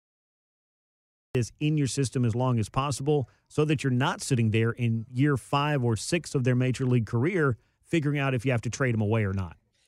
this in your system as long as possible so that you're not sitting there in year five or six of their major league career figuring out if you have to trade them away or not.